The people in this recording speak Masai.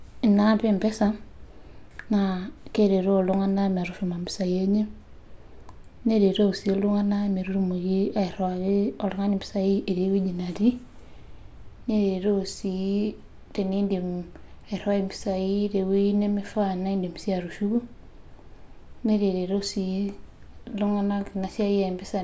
ena app empesa na kereto ltunganak metoripo mpisai enye nereto ltunganak airiwaa mpisai tewoo natii nereto sii tenidip airiwai mpisai tewoi nimiyieu na indim atushu mpisai atushuku neteroto si amu